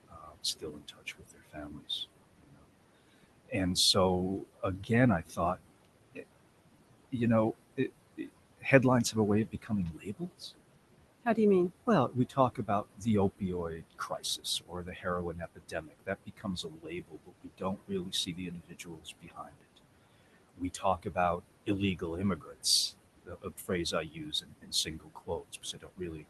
Uh, still in touch with their families, you know. And so again, I thought, eh, you know, eh, eh, headlines have a way of becoming labels. How do you mean? Well, we talk about the opioid crisis or the heroin epidemic. That becomes a label, but we don't really see the individuals behind it. We talk about illegal immigrants, a, a phrase I use in, in single quotes because I don't really agree with